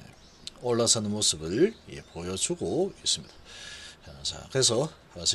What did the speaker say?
올라서는 모습을 예, 보여주고 있습니다. 자, 그래서